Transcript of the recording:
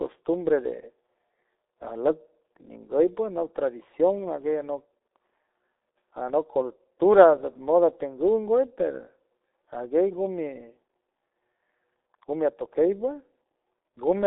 costumbre de ajlock ninguey puej nock tradicion ajguella nock a nock colturas asde moda pengun puej ajguey gumi gumi atokey puej gumey